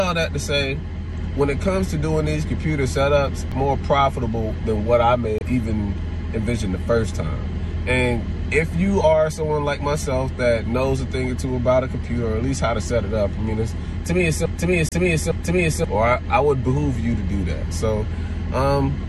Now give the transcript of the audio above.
all that to say, when it comes to doing these computer setups, more profitable than what I may even envisioned the first time. And if you are someone like myself that knows a thing or two about a computer, or at least how to set it up, I mean, it's, to simple or I, I would behoove you to do that. So, um,